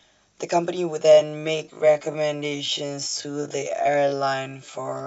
the company would then make recommendations to the airline for